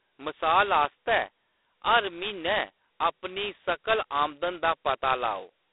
मसाल आस्तै, हर म्हीनै अपनी सकल आमदन दा पता लाओ।